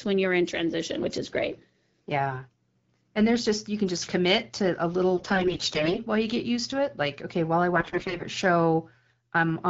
when you're in transition, which is great. Yeah. And there's just, you can just commit to a little time each day while you get used to it. Like, okay, while I watch my favorite show, I'm